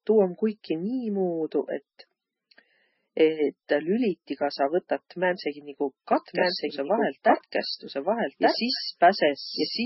tuu om kuiki niimuudu, et lülitiga sa võtat määntsegi niguq katkestusõ vahelt ärq ja sis päses